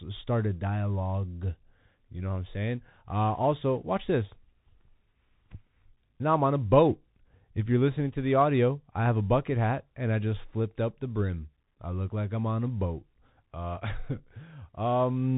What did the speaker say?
start a dialogue. You know what I'm saying? Uh, also, watch this. Now I'm on a boat. If you're listening to the audio, I have a bucket hat and I just flipped up the brim. I look like I'm on a boat. Uh, um,